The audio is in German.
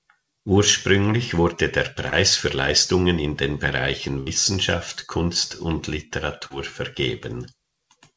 Ursprünglich wurde der Preis für Leistungen in den Bereichen Wissenschaft, Kunst und Literatur vergeben.